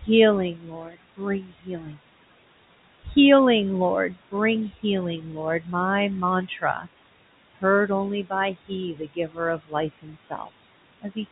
Healing, Lord, bring healing, Lord. Healing, Lord, bring healing, Lord. My mantra, heard only by He, the giver of life Himself, as He